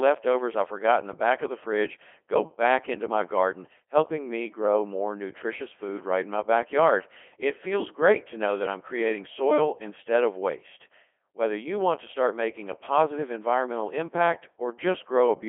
leftovers I forgot in the back of the fridge go back into my garden, helping me grow more nutritious food right in my backyard. It feels great to know that I'm creating soil instead of waste. Whether you want to start making a positive environmental impact or just grow a